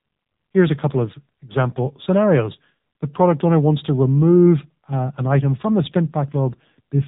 Here's a couple of example scenarios the product owner wants to remove uh, an item from the sprint backlog